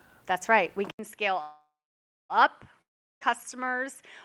That's right. We can scale up customers or we can reassign